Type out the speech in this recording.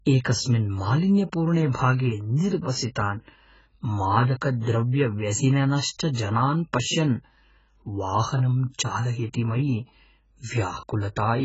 एकस्मिन् मालिन्यपूर्णे भागे निर्वसितान्, मादकद्रव्यव्यसनिनश्च जनान् पश्यन् वाहनं चालयति मयि व्याकुलता